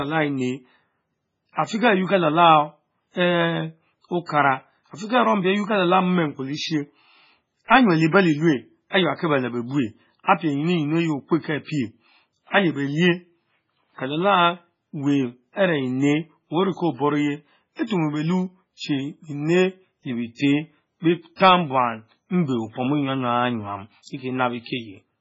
kelalah eneh, afikeh ayuor kelalah ehh akara, afieke aruompie aynor kelalah mom emkpodesheh ahh nyelebel eluen ayuabkie beleb abuch, apie myien unpen eywork enhe Okpe ke apre, alich bee lich Kelalah wels are even wey. one ke oborieyeh, etuomu bewh chie ene le beten beluta betang buan mbe opomu enyamnyam nyam kie nab ekieyie.